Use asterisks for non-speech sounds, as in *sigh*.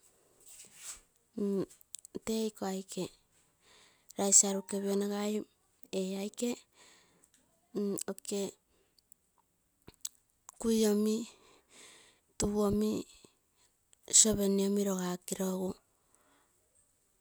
nn iko aike rice arukepio nagai ee aike *hesitation* okee kui omi tuu omi saucepan omi rogo gakiro temo